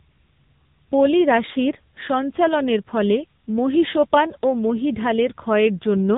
পলিরাশির সঞ্চালনের ফলে মহীসোপান ও মহীঢালের ক্ষয়ের জন্য